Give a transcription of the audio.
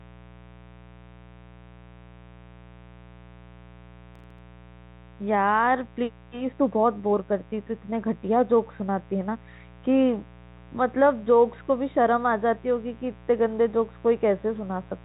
यार प्लीज तू बहुत बोर करती तू इतने घटिया जोक सुनाती है ना कि मतलब जोक्स को भी शर्म आ जाती होगी कि इतने गंदे जोक्स कोई कैसे सुना सकता